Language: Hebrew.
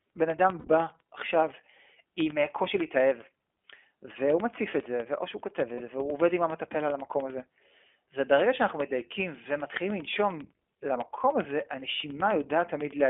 בן אדם בא עכשיו עם אה, קושי להתאהב, והוא מציף את זה, ואו שהוא כותב זה, והוא עובד עם המטפל על המקום הזה. וברגע שאנחנו מדייקים ומתחילים לנשום למקום הזה, הנשימה יודעת תמיד